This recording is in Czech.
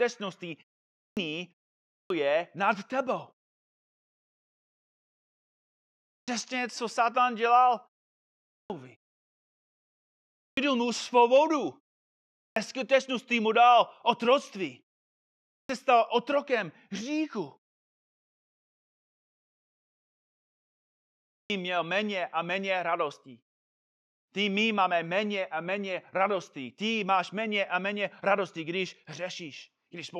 skutečnosti nyní panuje nad tebou. To přesně, co Satan dělal Adamovi. Nabídl mu svobodu, ve skutečnosti mu dal otroctví. se stal otrokem hříchu. A tím měl méně a méně radosti. Ty my máme méně a méně radosti. Ty máš méně a méně radosti, když hřešíš, když